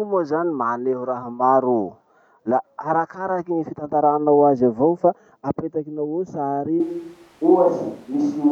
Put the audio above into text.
moa zany maneho raha maro io. La arakaraky ny fitantaranao azy avao fa, apetakinao eo sary iny, ohatsy misy